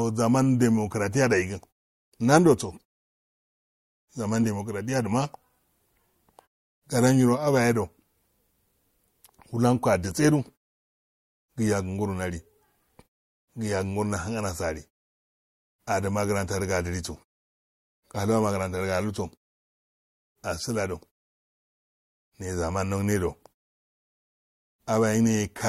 zaman demokra daig nandosodu zaman demokra diyadomah guro nyiro abaye do lanko aditse do yagngora ndali yagi ngoro ndahan ansa ali adi magranta dga udiliso alu amagranta diga aluso asila do nezaman nognedo abayengine